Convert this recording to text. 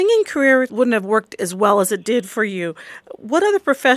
singing career wouldn't have worked as well as it did for you, what other profession